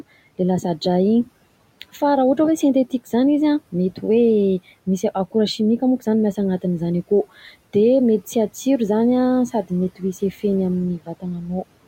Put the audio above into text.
ilay lasa-dra iny, fa raha ohatra hoe sentetika zany izy an, mety hoe: akora simika monko zany miasa anatin'izany akao, de mety tsy hatsiro zany an sady mety ho hisy efeny amin'ny vatananao.